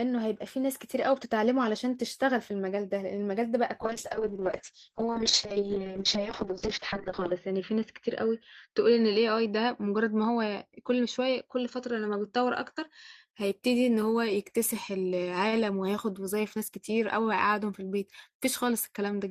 انه هيبقى في ناس كتير قوي بتتعلمه علشان تشتغل في المجال ده لان المجال ده بقى كويس قوي دلوقتي هو مش هي مش هياخد وظيفة حد خالص يعني في ناس كتير قوي تقول ان الاي اي ده مجرد ما هو كل شوية كل فترة لما بيتطور اكتر هيبتدي ان هو يكتسح العالم وهياخد وظايف ناس كتير قوي ويقعدهم في البيت مفيش خالص الكلام ده